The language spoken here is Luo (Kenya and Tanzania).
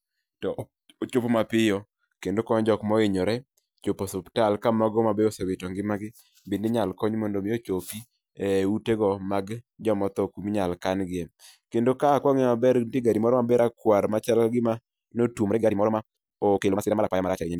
to ochopo mapiyo kenod okonyo jok mohinyore chopo osuptal ka mago ma be osewito ngimagi, inyalo kony mondo be ochopi e utego mag joma otho kuma inyal kan gie. Kendo ka kawang'iyo maber to nitie gari moro rakwar machal kagima notwomore gi gari moro ma okelo masira mar apaya marach ahinya ni